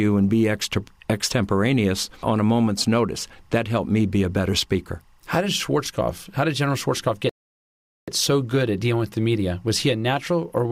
and be extra, extemporaneous on a moment's notice. That helped me be a better speaker. How did Schwarzkopf, how did General Schwarzkopf get so good at dealing with the media? Was he a natural, or